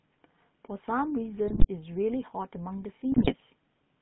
for some reason is really hot among the seniors